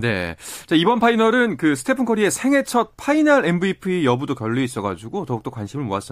네. 자, 이번 파이널은 그 스테픈 커리의 생애 첫 파이널 MVP 여부도 걸려 있어가지고 더욱더 관심을 모았었는데